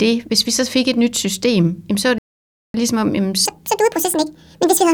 det, hvis vi så fik et nyt system, jamen, så var det ligesom om, jamen, så, så duede processen ikke. Men hvis vi havde